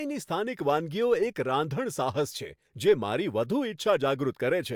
સ્થાનિક વાનગીઓ એક રાંધણ સાહસ છે, જે મારી વધુ ઇચ્છા જાગૃત કરે